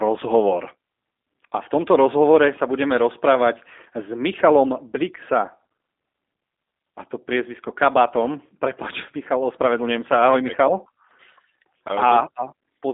rozhovor. A v tomto rozhovore sa budeme rozprávať s Michalom Blixa, a to priezvisko kabatom. Prepač, Michal, ospravedlňujem sa. Ahoj, Michal. Ahoj. A, a